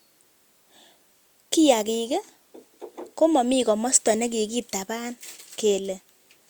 kiyagik komomi komosta ne kikitaban kele